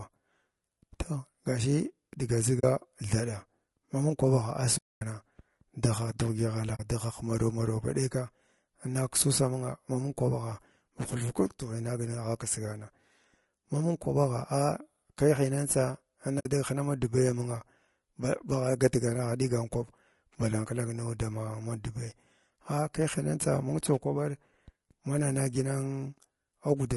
toh gashin dga ʒiga thaɗa ma mung kwaɓagha asugwana dugha dugh dyəghals dughwah amaraw maraw ba ɗeka ana ksusa munga ha mung kwaɓagha ba hulf kuk dughi anas nungha akigana mamung kwaɓagha ah kai hinan tsa inna dahina ma dubai amunga ma baghgatgan aɗigan kwaɓ ba knak kang nuda da dama dubai ah kai hinan tsa mung tsaw kwaɓar manana ginan agudin